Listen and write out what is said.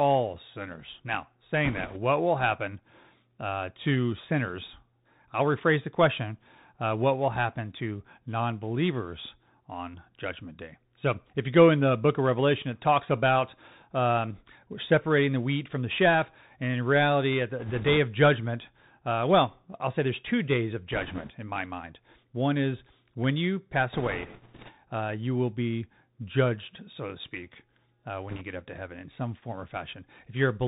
all sinners. Now, saying that, what will happen to sinners I'll rephrase the question uh, What will happen to non believers on Judgment Day? So, if you go in the book of Revelation, it talks about um, separating the wheat from the chaff. And in reality, at the, the day of judgment, uh, well, I'll say there's two days of judgment in my mind. One is when you pass away, uh, you will be judged, so to speak, uh, when you get up to heaven in some form or fashion. If you're a